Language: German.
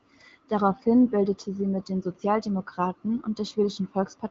Daraufhin bildete sie mit den Sozialdemokraten und der Schwedischen Volkspartei